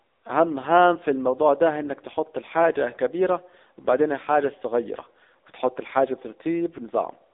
أهم هام في الموضوع ده انك تحط الحاجة الكبيرة وبعدين الصغيرة، وتحط الحاجة بترتيب ونظام